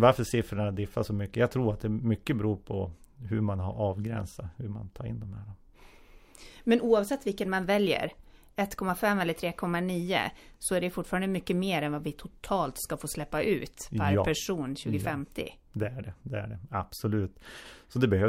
varför siffrorna diffar så mycket? Jag tror att det mycket beror på hur man har avgränsat, hur man tar in de här. Men oavsett vilken man väljer, 1,5 eller 3,9, så är det fortfarande mycket mer än vad vi totalt ska få släppa ut per ja. person 2050. Ja. Det är det, det är det, absolut. Så det behövs